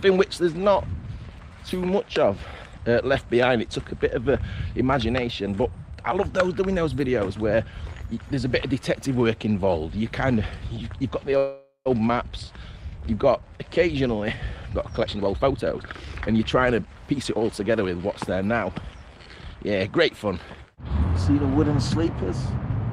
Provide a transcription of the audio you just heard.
which there's not too much of uh, left behind. It took a bit of a imagination, but I love those doing those videos where there's a bit of detective work involved. You kind of, you, you've got the old maps, you've got occasionally got a collection of old photos and you're trying to piece it all together with what's there now. Yeah, great fun. See the wooden sleepers?